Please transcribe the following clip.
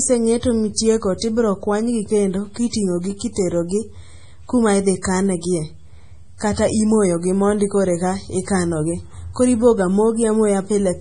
kiseng'eto mitieko tibrokwanygi kendo kiting'ogi kiterogi kumaidhikangie kata imoyogi mondi koro eka ikanogi. Koro ibogamogi amoya pile